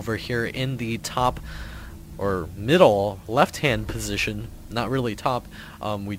here in the top or middle left-hand position, not really top, um, we